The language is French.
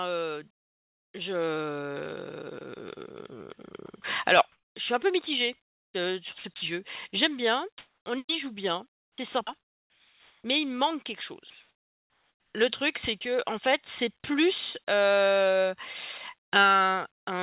je. Alors, je suis un peu mitigé euh, sur ce petit jeu. J'aime bien, on y joue bien, c'est sympa, mais il manque quelque chose. Le truc, c'est que, en fait, c'est plus euh, un,